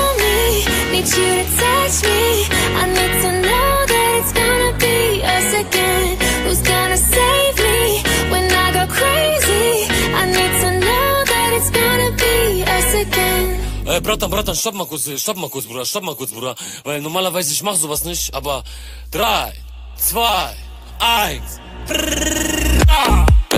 Ey, Bratan, Bratan, stopp mal kurz, stopp mal kurz, Bruder, stopp mal kurz, Bruder. Weil normalerweise ich mach sowas nicht, aber 3, 2, 1. Bratan,